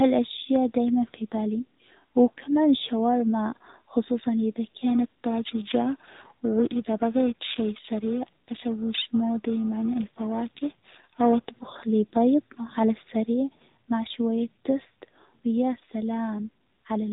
الأشياء دايماً في بالي، وكمان الشاورما خصوصاً إذا كانت طازجة، وإذا بغيت شي سريع أسوي سموزي من الفواكة ، أو أطبخلي بيض على السريع مع شوية توست، ويا سلام علي